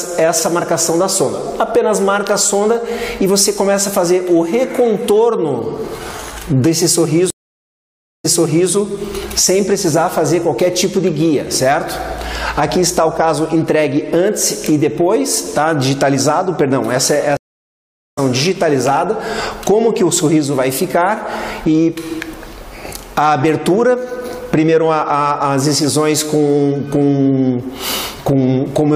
essa marcação da sonda. Apenas marca a sonda e você começa a fazer o recontorno desse sorriso sem precisar fazer qualquer tipo de guia, certo? Aqui está o caso entregue antes e depois, tá? Digitalizado, perdão, essa é, essa porção digitalizada. Como que o sorriso vai ficar e a abertura, primeiro a, a, as incisões com, com com, como